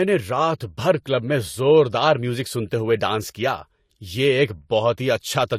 نے رات بھر کلب میں زوردار میوزک سنتے ہوئے ڈانس کیا۔ یہ ایک بہت ہی اچھا